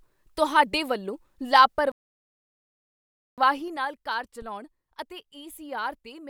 ਤੁਹਾਡੇ ਵੱਲੋਂ ਲਾਪਰਵਾਹੀ ਨਾਲ ਕਾਰ ਚੱਲਾਉਣ ਅਤੇ ਈ ਸੀ ਆਰ 'ਤੇ